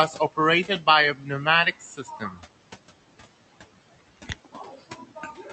was operated by a pneumatic system.